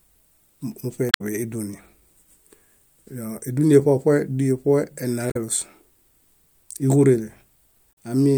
muṗeniġuḃeeduni. Édunie ṗoeṗoe diṗoeṗoe enalelus íġurele,